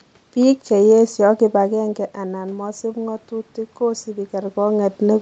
Biik cheyesyo kibagenge anan mosiib ngotutik kosibi kergong'et nekoroom